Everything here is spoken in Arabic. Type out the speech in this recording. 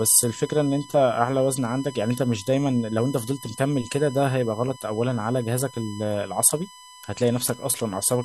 بس الفكرة ان انت اعلى وزن عندك يعني انت مش دايما لو انت فضلت مكمل كده ده هيبقى غلط اولا على جهازك ال- العصبي هتلاقي نفسك اصلا اعصابك